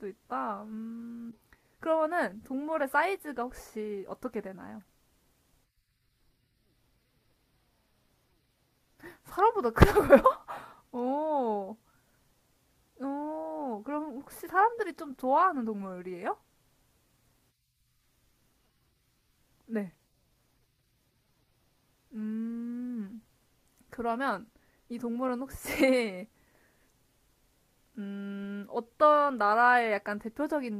있다. 음, 그러면은 동물의 사이즈가 혹시 어떻게 되나요? 사람보다 크다고요? 오, 오, 그럼 혹시 사람들이 좀 좋아하는 동물이에요? 네. 음, 그러면 이 동물은 혹시 음, 어떤 나라의 약간 대표적인